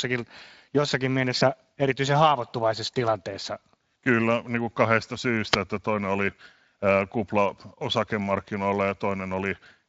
jossakin, jossakin mielessä erityisen haavoittuvaisessa tilanteessa. Kyllä, niin kuin kahdesta syystä, että toinen oli kupla osakemarkkinoilla ja toinen oli